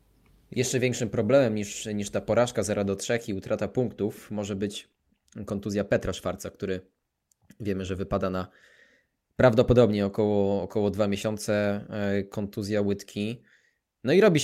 Jeszcze większym problemem niż, niż ta porażka 0 do 3 i utrata punktów może być kontuzja Petra Szwarca, który wiemy, że wypada na prawdopodobnie około, około dwa miesiące e, kontuzja łydki. No i robi